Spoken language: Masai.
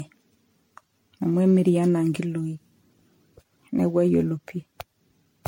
amu emiri enaa nkiloi neeku ayiolo pii.